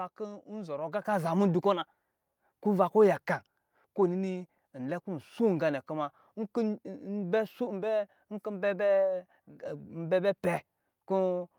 kɔ nzɔrɔ aga kaza mudu kɔ na kɔ ava kɔ ɔ yakan kɔ nso nqa nɛ nkɔ mbɛbɛ pɛ kɔ